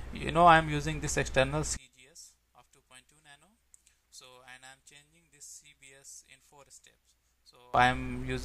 you know I am using this external CGS of 2.2 nano so and I am changing this CBS in four steps so I am using